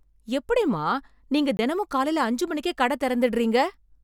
எப்படிம்மா நீங்க தெனமும் காலைல அஞ்சு மணிக்கே கட திறந்துடறீங்க?